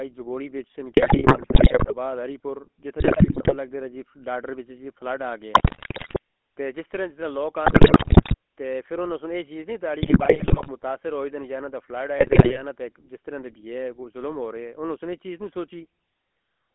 بھائی جوگوری بیچ سنکھیاری منصرے پٹاباد ہریپور جتھے جتھے بھی پتا لگ دے رہے ہیں جی ڈاٹر بیچ بھی فلڈ آ گیا ہے تو جس طرح جتھا لوک آندھر ہیں تو پھر انہوں نے سنہیں چیز نہیں دادی کہ بھائی یہ لوگ متاثر ہو گئے ہیں یا نہ دا فلڈ آیا ہے یا نہ تے جس طرح دی بیئے ہے کوئی ظلم ہو رہے ہیں انہوں نے سنہیں چیز نہیں سوچی